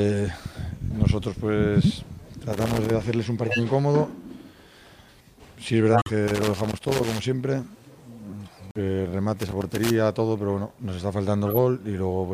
nosotros pues tratamos de hacerles un partido incómodo. Sí es verdad que lo dejamos todo, como siempre, eh, remates a portería, todo, pero bueno, nos está faltando el gol y luego pues